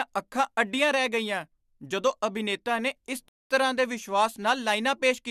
ਅੱਖਾਂ ਅੱਡੀਆਂ ਰਹਿ ਗਈਆਂ ਜਦੋਂ ਅਭਿਨੇਤਾ ਨੇ ਇਸ ਤਰ੍ਹਾਂ ਦੇ ਵਿਸ਼ਵਾਸ ਨਾਲ ਲਾਈਨਾਂ ਪੇਸ਼